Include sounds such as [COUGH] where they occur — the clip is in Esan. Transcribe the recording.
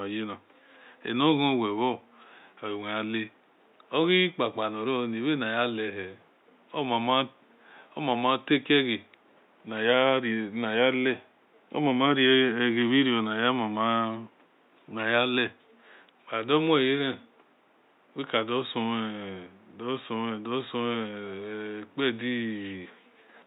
mayena enoghowel bhor oluwa yan le oghi kpa-pkpa nor ror bhe naya lehe omama take eghe na ya le agha do mue yeren wil ka do soen [HESITATION] do soen [HESITATION] kpedi